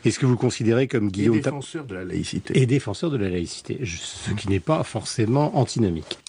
Est-ce que vous considérez comme Guillaume... Et défenseur de la laïcité. Et défenseur de la laïcité, ce qui n'est pas forcément antinomique.